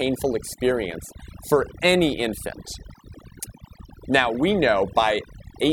painful experience for any infant. Now, we know by